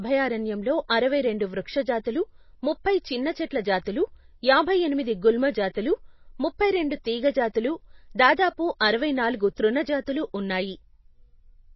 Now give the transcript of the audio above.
అభయారణ్యంలో అరవై రెండు వృక్ష జాతులు, ముప్పై చిన్న చెట్ల జాతులు, యాభై ఎనిమిది గుల్మ జాతులు, ముప్పైరెండు తీగ జాతులు, దాదాపు అరవై నాలుగు తృణ జాతులు ఉన్నాయి.